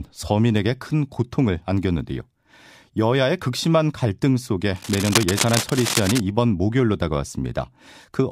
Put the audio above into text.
서민에게 큰 고통을 안겼는데요. 여야의 극심한 갈등 속에 내년도 예산안 처리 시한이 이번 목요일로 다가왔습니다. 그